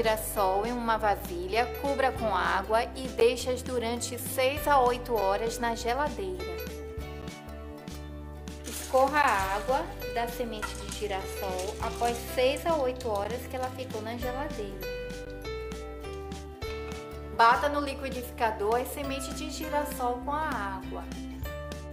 girassol em uma vasilha, cubra com água e deixe-as durante 6 a 8 horas na geladeira. Escorra a água da semente de girassol após 6 a 8 horas que ela ficou na geladeira. Bata no liquidificador as sementes de girassol com a água.